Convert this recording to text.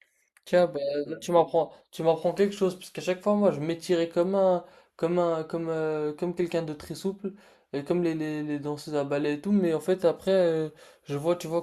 Tiens, bah, là, tu m'apprends, tu m'apprends quelque chose, parce qu'à chaque fois, moi, je m'étirais comme un, comme un, comme, euh, comme quelqu'un de très souple, et comme les, les, les danseuses à ballet et tout, mais en fait, après, euh, je vois, tu vois